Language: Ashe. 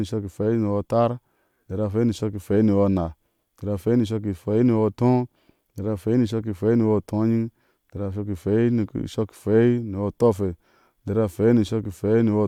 ni shɔk i hwɛi ni yɔ atar. A dari ahwɛli ni shɔk i hwɛi ni yɔ anaa. A dari ahwɛli ni shɔk i hwɛi ni yɔ ató. A dari ahwɛli ni shɔk i hwɛi ni yɔ utooanyin. A dari ahwɛli ni shɔk i hwɛi ni yɔ utɔɔahwɛi. A dari ahwɛli ni shɔk i hwɛi ni yɔ